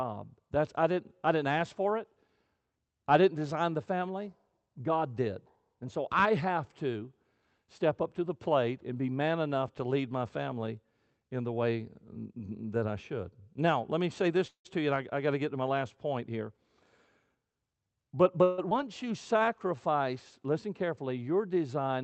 job. That's I didn't I didn't ask for it. I didn't design the family. God did. And so I have to step up to the plate and be man enough to lead my family in the way that I should. Now, let me say this to you, and I, I got to get to my last point here. But, but once you sacrifice, listen carefully, your design